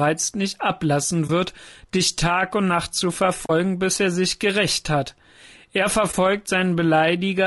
gereizt nicht ablassen wird, dich Tag und Nacht zu verfolgen, bis er sich gerecht hat. Er verfolgt seinen Beleidiger